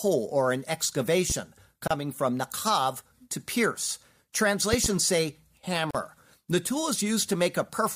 hole or an excavation, coming from nakav, to pierce. Translations say hammer. The tool is used to make a